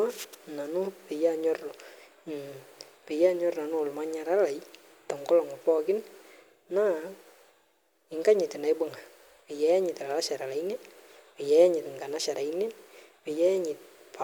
peyie anyorr nanu ormanyara lai te nkolong pookin, naa nkajit naibunga peyie ayanyit lalashera lainei peyie ayanyit nkanashera aainei, peyie ayanyit